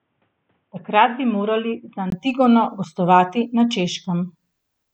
Takrat bi morali z Antigono gostovati na Češkem.